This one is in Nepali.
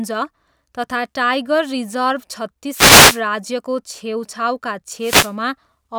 तथा टाइगर रिजर्भ छत्तिसगढ राज्यको छेउछाउका क्षेत्रमा